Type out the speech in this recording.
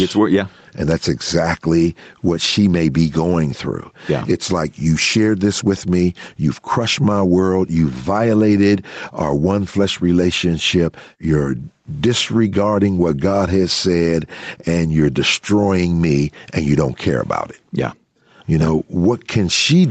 gets worse, yeah. And that's exactly what she may be going through. Yeah. It's like you shared this with me, you've crushed my world, you've violated our one flesh relationship, you're disregarding what God has said and you're destroying me and you don't care about it. Yeah. You know, what can she